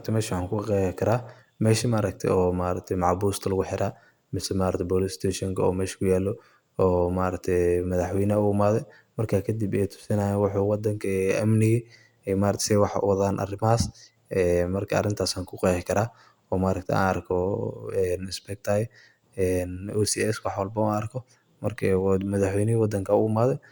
meshan waxan ku egi karah mesha maaragtay macbuusta lagu xeerah mise maaragtay police station oo mesha kuyaloh maargtahay madaxweeynaha u imathay marka kadib ay tuusinayin oo wadanka amnika ee maaragtay setha wax uwathan marka arintaas Aya ku Qeexi karah oo maaragtay an arkoh oo o sc wax walba oo arkoh marka madaxweeynihi wadanka oo u imathay